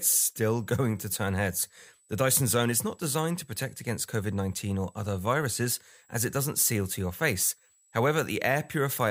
still going to turn heads. The Dyson Zone is not designed to protect against COVID 19 or other viruses, as it doesn't seal to your face. However, the air purifier